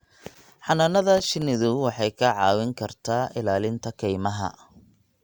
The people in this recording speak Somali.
Xannaanada shinnidu waxay kaa caawin kartaa ilaalinta kaymaha.